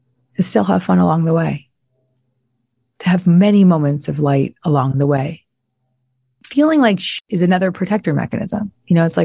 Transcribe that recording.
to still have fun along the way, to have many moments of light along the way. Feeling like sh- is another protector mechanism. You know, it's